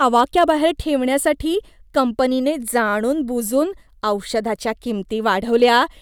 आवाक्याबाहेर ठेवण्यासाठी कंपनीने जाणूनबुजून औषधाच्या किंमती वाढवल्या